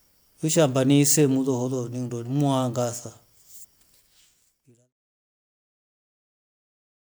wisha ambanise mloholoni mdoni muhaanga irare shawa muwangaza kwamusa